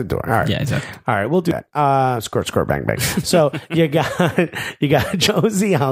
door. All right. Yeah, exactly. All right, we'll do that. Uh score, score, bang, bang. So you got you got Jozy